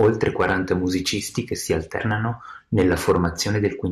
oltre quaranta musicisti che si alternano nella formazione del